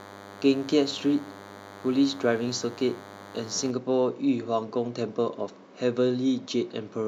Keng Kiat Street Police Driving Circuit and Singapore Yu Huang Gong Temple of Heavenly Jade Emperor